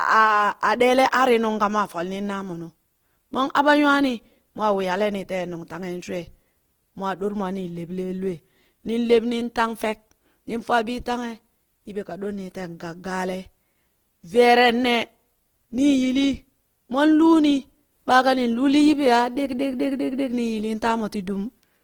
ah- ah ɗele ari nuŋ ka mwaa folenin naamonu, mon aɓa nywaani, mwaa wuyaleni teen nungtanghen shwee mwaa doremwaa nii lebleen lwee, nin leb nin tang fek nin faa bii tanghe yiɓee ka ɗornii teen ka gaalee, veeren ne, nii yilii mon luuni ɓaaka nin luulii yiɓe aa ɗik=ɗik-ɗik-ɗik-ɗik nii yiliin taamo ti dum,